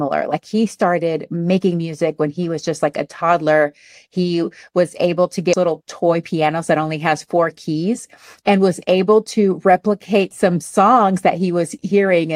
Like he started making music when he was just like a toddler. He was able to get little toy pianos that only has four keys and was able to replicate some songs that he was hearing